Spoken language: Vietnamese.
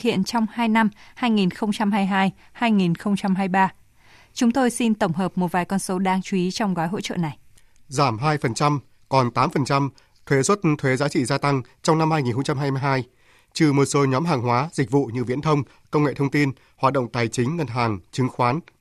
hiện trong 2 năm 2022-2023. Chúng tôi xin tổng hợp một vài con số đáng chú ý trong gói hỗ trợ này. Giảm 2%, còn 8% thuế suất thuế giá trị gia tăng trong năm 2022 trừ một số nhóm hàng hóa, dịch vụ như viễn thông, công nghệ thông tin, hoạt động tài chính, ngân hàng, chứng khoán,